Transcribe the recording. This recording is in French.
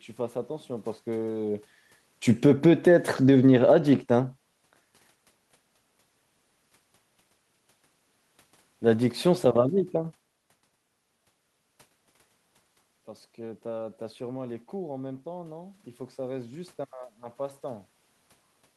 tu fasses attention parce que tu peux peut-être devenir addict, hein. L'addiction, ça va vite, hein. Parce que tu as, sûrement les cours en même temps, non? Il faut que ça reste juste un, un passe-temps.